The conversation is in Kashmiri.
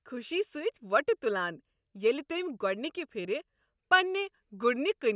خوشی سۭتۍ وۄٹہٕ تُلان ییٚلہ تٔمہِ گوڈنِكہِ پھرِ پنٛنہِ گٗڈنہِ كٕنہِ۔